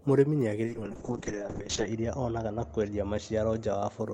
Mũrĩmi nĩagĩrĩirwo nĩ kuongerera mbeca irĩa onaga na kwendia maciaro nja wa